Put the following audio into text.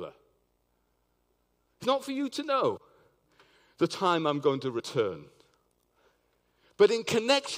It's not for you to know the time I'm going to return. But in connection